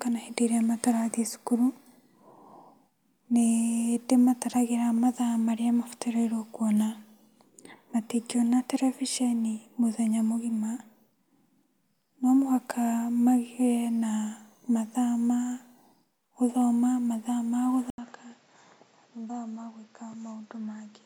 kana hĩndĩ ĩrĩa matarathiĩ cukuru, nĩndĩmatarag'ĩmathaa marĩa mabatarĩirwo kwona. Matingĩona terebiceni mũthenya mũgima, nomũhaka magĩe na mathaa ma gũthoma, mathaa ma gũthaka, mathaa ma gwĩka maũndũ mangĩ.